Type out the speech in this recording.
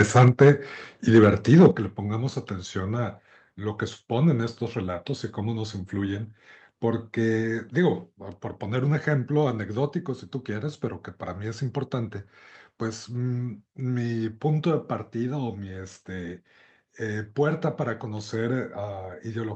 interesante y divertido que le pongamos atención a lo que suponen estos relatos y cómo nos influyen, porque, digo, por poner un ejemplo anecdótico si tú quieres, pero que para mí es importante, pues mm, mi punto de partida o mi este, eh, puerta para conocer eh, a ideologías